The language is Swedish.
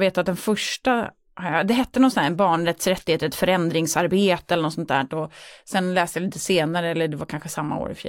vet att den första det hette någon sån här barnrättsrättigheter, ett förändringsarbete eller något sånt där. Och sen läste jag lite senare, eller det var kanske samma år i och för